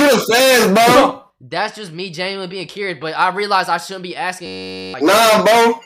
you the feds, bro. That's just me genuinely being curious, but I realize I shouldn't be asking like nah, that. Nah, bro.